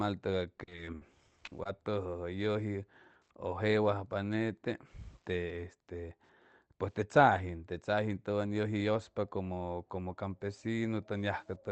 tegay que wa tejoto yeji te jeswajpa jete te este pues te tsajing te tsajing tuway yeji yespa oco como campesirin l tyon yajetc